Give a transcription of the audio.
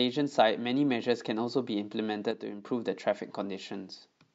Malaysian side many measures can also be implemented to improve the traffic conditions